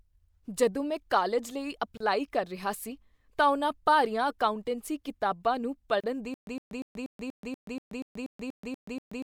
ਜਦੋਂ ਮੈਂ ਕਾਲਜ ਲਈ ਅਪਲਾਈ ਕਰ ਰਿਹਾ ਸੀ ਤਾਂ ਉਹਨਾਂ ਭਾਰੀਆਂ ਅਕਾਉਂਟੈਂਸੀ ਕਿਤਾਬਾਂ ਨੂੰ ਪੜ੍ਹਨ ਦੇ